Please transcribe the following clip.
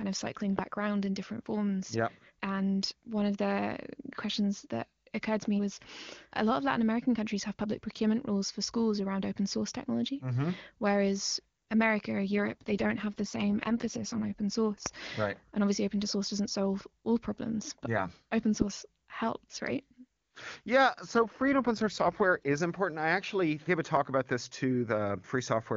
of cycling back around in different forms. Yep. And one of the questions that occurred to me was a lot of Latin American countries have public procurement rules for schools around open source technology, mm-hmm. whereas America or Europe, they don't have the same emphasis on open source. Right. And obviously, open source doesn't solve all problems, but yeah. open source helps, right? Yeah, so free and open source software is important. I actually gave a talk about this to the Free Software